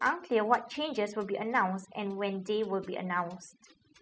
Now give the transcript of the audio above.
unclear what changes will be announced and when they will be announced